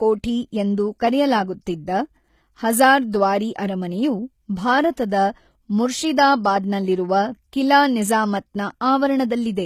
ಕೋಠಿʼ ಎಂದು ಕರೆಯಲಾಗುತ್ತಿದ್ದ, ಹಜ಼ಾರ್‌ದ್ವಾರಿ ಅರಮನೆಯು ಭಾರತದ ಮುರ್ಷಿದಾಬಾದ್‌ನಲ್ಲಿರುವ ಕಿಲಾ ನಿಜ಼ಾಮತ್‌ನ ಆವರಣದಲ್ಲಿದೆ.